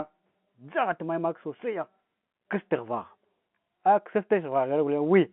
dʒagha tuma mala sosaiya, kastughvagh aksaftach ghvghna ni.